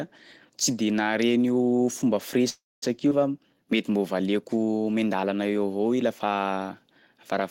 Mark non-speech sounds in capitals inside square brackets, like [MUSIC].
tsy de nahare an'io fomba firesaky io fa mety mbô valiako miandalana eo avao i lafa [HESITATION]